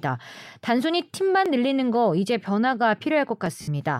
단순히 팀만 늘리는 거 이제 변화가 필요할 것 같습니다.